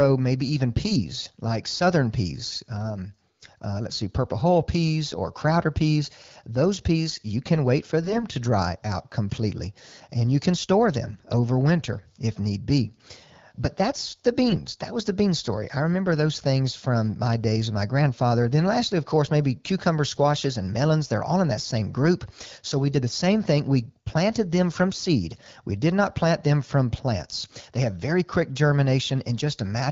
maybe even peas, like southern peas, um, uh, let's see, purple hull peas or crowder peas, those peas, you can wait for them to dry out completely and you can store them over winter if need be. But that's the beans. That was the bean story. I remember those things from my days with my grandfather. Then, lastly, of course, maybe cucumber squashes and melons. They're all in that same group. So we did the same thing. We planted them from seed. We did not plant them from plants. They have very quick germination. In just a matter